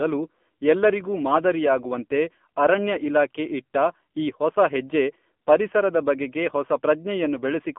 ಮೊದಲು ಎಲ್ಲರಿಗೂ ಮಾದರಿಯಾಗುವಂತೆ ಅರಣ್ಯ ಇಲಾಖೆ ಇಟ್ಟ ಈ ಹೊಸ ಹೆಜ್ಜೆ ಪರಿಸರದ ಬಗೆಗೆ ಹೊಸ ಪ್ರಜ್ಞೆಯನ್ನು ಬೆಳೆಸಿಕೊಳ್ಳಲು